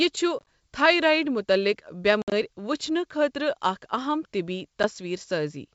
یہِ چھُ تھایرایِڑ مُتلِق بٮ۪مٲرۍ وُچھنہٕ خٲطرٕ اَکھ اَہَم طِبی تَصویر سٲزی۔